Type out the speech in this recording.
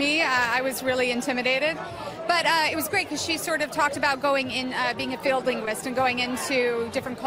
me, uh, I was really intimidated. But uh, it was great because she sort of talked about going in, uh, being a field linguist and going into different